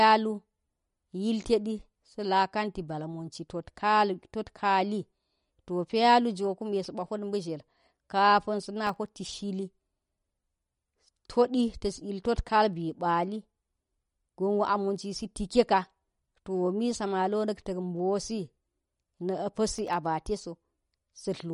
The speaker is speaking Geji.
Pyaln yiltechi yiltechi sa̱ la kanti ba̱l monci tot kali to pyahu jo kume sa̱ ba̱ hot mba̱zle kapan sv na hot ti shili too di tas il tot kal bi baali gonwo a monci si tike ka to misa maliwo nak tak mbosi na̱ pa̱si a bi a teso, sa̱ dlo,